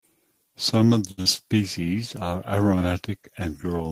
Some of the species are aromatic and grown